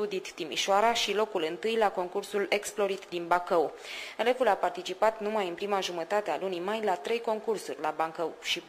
Studit Timișoara și locul întâi la concursul Explorit din Bacău. Elevul a participat numai în prima jumătate a lunii mai la trei concursuri, la Bancă și